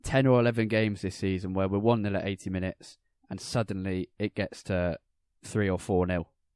10 or 11 games this season where we're 1 0 at 80 minutes and suddenly it gets to 3 or 4 0,